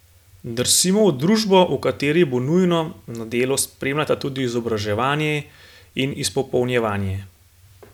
Drsimo v družbo, v kateri bo nujno, da delo spremljata tudi izobraževanje in izpopolnjevanje.